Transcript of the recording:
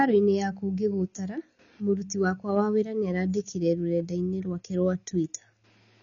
haroinĩ yaku ngĩ gutara, mũruti wakwa wa wĩ ra" nĩ arandĩ kire rũrendainĩ rwake rwa twita.